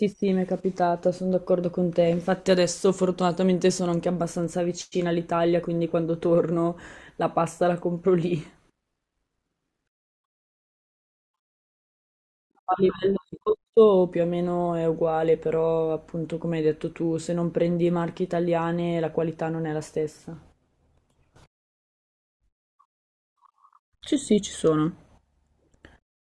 sì, mi è capitata, sono d'accordo con te. Infatti adesso fortunatamente sono anche abbastanza vicina all'Italia, quindi quando torno la pasta la compro lì. A livello di costo più o meno è uguale, però appunto come hai detto tu, se non prendi marche italiane la qualità non è la stessa. Sì, sì, ci sono.